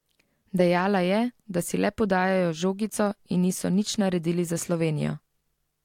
Dejala je, da si le podajajo žogico in niso nič naredili za Slovenijo.